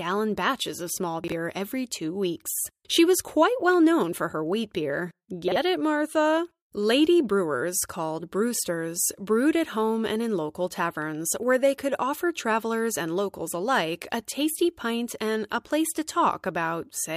gallon batches of small beer every two weeks. She was quite well known for her wheat beer. Get it, Martha? Lady brewers, called brewsters, brewed at home and in local taverns, where they could offer travelers and locals alike a tasty pint and a place to talk about,